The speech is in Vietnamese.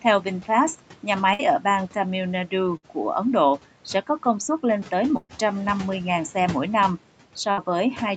Theo VinFast, nhà máy ở bang Tamil Nadu của Ấn Độ sẽ có công suất lên tới 150.000 xe mỗi năm, so với